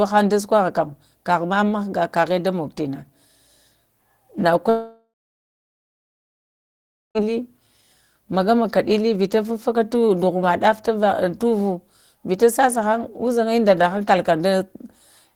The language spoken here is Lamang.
haŋ da sukoha kam, kaha ma um mghga kaha da mogo təno nagwo ka dələ, magamaga ka ɗələ, vita fafaka dghuma dəfa tuva vita sasahan, ushangda da hankala kam da